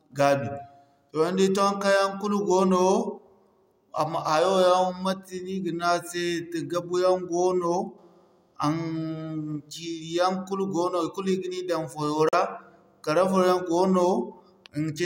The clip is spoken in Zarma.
gaabi. Toh ni di toŋko yaŋ kulu goono, amma hayo yaŋ mate no i ga ne a se gabuyaŋ goono, ciiri yaŋ kulu goono, i kulu i ga ni daŋ foyo ra, Karanfa yaŋ goono,